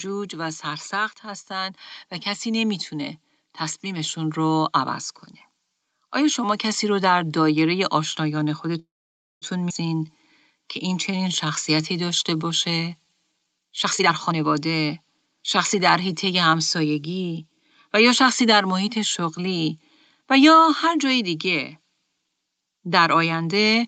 لجوج و سرسخت هستند و کسی نمیتونه تصمیمشون رو عوض کنه. آیا شما کسی رو در دایره آشنایان خودتون میشناسین که این چنین شخصیتی داشته باشه؟ شخصی در خانواده، شخصی در حیطه همسایگی و یا شخصی در محیط شغلی و یا هر جای دیگه. در آینده